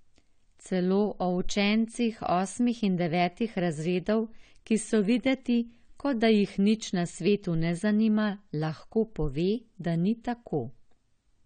Celo o učencih osmih in devetih razredov, ki so videti, kot da jih nič na svetu ne zanima, lahko pove, da ni tako.